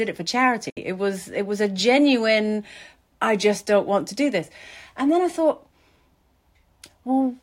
did it for charity it was it was a genuine i just don't want to do this and then i thought well